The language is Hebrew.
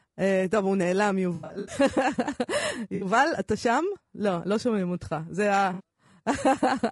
אה, טוב, הוא נעלם, יובל. יובל, אתה שם? לא, לא שומעים אותך. זה ה...